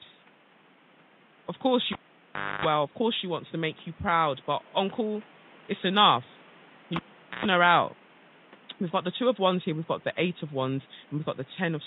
Of course, she well. Of course, she wants to make you proud. But, uncle, it's enough. You're her out. We've got the two of wands here, we've got the eight of wands, and we've got the ten of